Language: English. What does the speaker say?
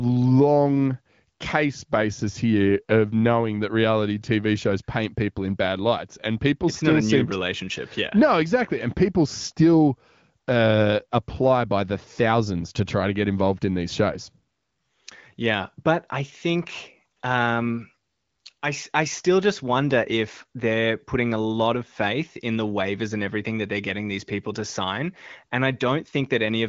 long case basis here of knowing that reality TV shows paint people in bad lights, and people it's still not a new relationship. Yeah, no, exactly, and people still uh, apply by the thousands to try to get involved in these shows. Yeah, but I think um, I I still just wonder if they're putting a lot of faith in the waivers and everything that they're getting these people to sign, and I don't think that any of